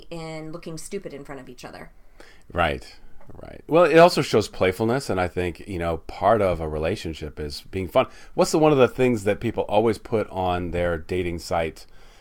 in looking stupid in front of each other. Right. Right. Well, it also shows playfulness, and I think you know part of a relationship is being fun. What's the one of the things that people always put on their dating site